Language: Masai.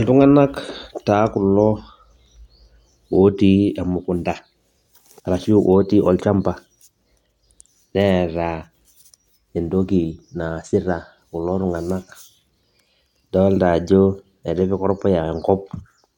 Ilntunganak taa kulo otii emukunda, arashu otii ollchamba neeta entoki naasita kulo tung'anak doolta ajo etipia orpuya enkop